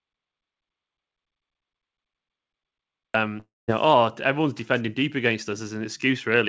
um, know, oh, everyone's defending deep against us as an excuse, really,